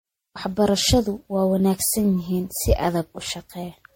Waxbarashadu waa wanaagsan yihiin, si adag u shaqee